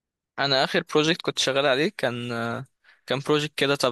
انا اخر بروجكت كنت شغال عليه كان كان بروجكت كده